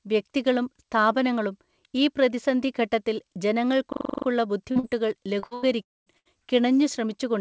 വ്യക്തികളും സ്ഥാപനങ്ങളും ഈ പ്രതിസന്ധി ഘട്ടത്തിൽ ജനങ്ങൾക്കുള്ള ബുദ്ധിമുട്ടുകൾ ലഘൂകരിക്കാൻ കിണഞ്ഞു